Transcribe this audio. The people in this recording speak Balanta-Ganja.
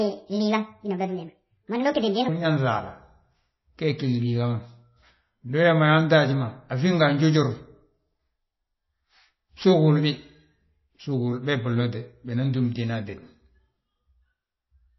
gliiga, bina blotin binín ma. Mbolo ndi uu ggiti mdiin, unyaa laaŧ, gee gí gliiga ma. Ndi wee ma yaanti haji ma, aŧingajujur, bsogul bi, bsugul be binloti binan túm bdiin atédi